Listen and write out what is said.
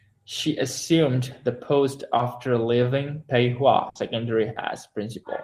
She assumed the post after leaving Pei Hua Secondary as Principal.